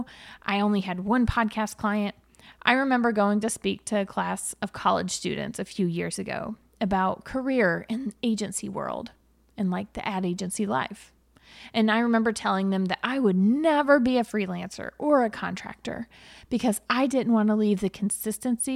I only had one podcast client. I remember going to speak to a class of college students a few years ago about career and agency world and like the ad agency life. And I remember telling them that I would never be a freelancer or a contractor because I didn't want to leave the consistency